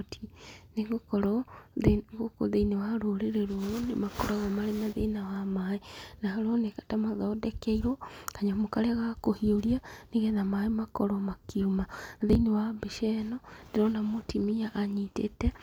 nĩgũkorwo thĩ gũkũ thĩini wa rũrĩrĩ rũrũ nĩmakoragwo marĩ na thĩna wa maĩ. Na haroneka ta mathondekeirwo kanyamũ karĩa ga kũhiũria nĩgetha maĩ makorwo makiuma. Thĩinĩ wa mbica ĩno ndirona mũtumia anyitĩte